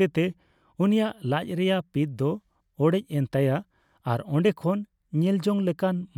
ᱦᱚᱛᱮᱛᱮ ᱩᱱᱤᱭᱟᱜ ᱞᱟᱪ ᱨᱮᱭᱟᱜ ᱯᱤᱛ ᱫᱚ ᱚᱲᱮᱪᱼᱮᱱ ᱛᱟᱭᱟ ᱟᱨ ᱚᱰᱮ ᱠᱷᱚᱱ ᱧᱮᱞᱡᱚᱝ ᱞᱮᱠᱟ